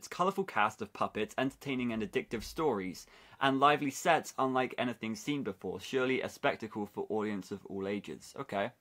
its colorful cast of puppets, entertaining and addictive stories, and lively sets unlike anything seen before, surely a spectacle for audience of all ages. Okay.